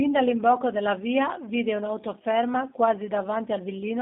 dall'imbocco della via, vide un'auto ferma quasi davanti al villino